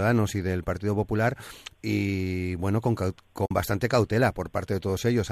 Ciudadanos y del Partido Popular y bueno, con, con, bastante cautela por parte de todos ellos